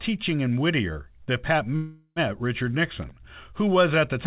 teaching in Whittier that Pat met Richard Nixon, who was at the